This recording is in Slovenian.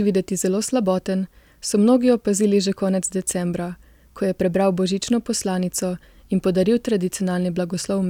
videti zelo slaboten, so mnogi opazili že konec decembra, ko je prebral božično poslanico in podaril tradicionalni blagoslov